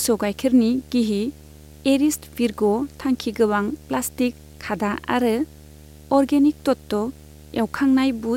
मोसौ गायखेरनि गिहि, एरिस्ट' भिरग' थांखिगोबां प्लास्टिक खादा आरो अर्गेनिक तत्व एवखांनाय बुद